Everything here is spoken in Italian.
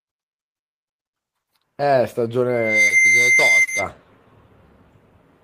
è stagione, stagione tosta.